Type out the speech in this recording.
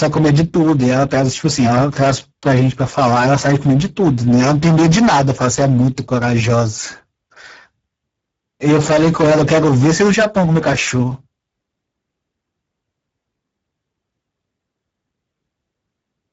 sai comer de tudo. E ela traz, tipo assim, ela traz pra gente pra falar, ela sai comer de tudo, né? Ela não tem medo de nada. Eu falo, você é muito corajosa. Eu falei com ela, eu quero ver você no Japão comer cachorro.